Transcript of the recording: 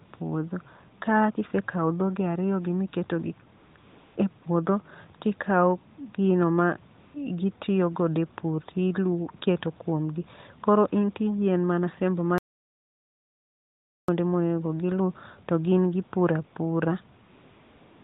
puodho. Ka gisekawo dhoge ariyo gi miketogi e puodho, tikawo gina ma gitiyo godo e pur tilu keto kuom gi. Koro in tiji en mana sembo mana kuonde monego gilu, to gin gipura pura.